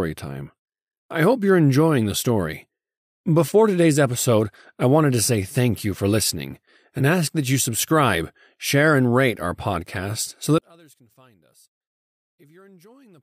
Storytime. I hope you're enjoying the story. Before today's episode, I wanted to say thank you for listening and ask that you subscribe, share, and rate our podcast so that others can find us. If you're enjoying the